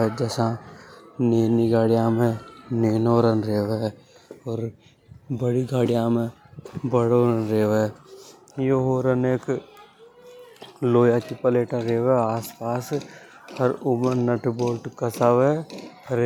जसा बड़ी गाड़ियां में बड़ो हॉर्न रेवे। अर नेनी गाड़ियां में नैनो हॉर्न रेवे। यो हॉर्न लोया की प्लेटा रेवे आस पास अर उमें नट बोल्ट कसा वे